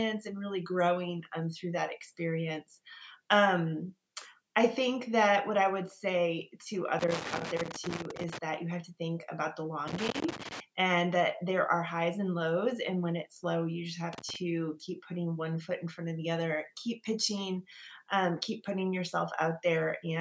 and really growing um, through that experience. Um, I think that what I would say to others out there too is that you have to think about the long game and that there are highs and lows. And when it's low, you just have to keep putting one foot in front of the other, keep pitching, um, keep putting yourself out there.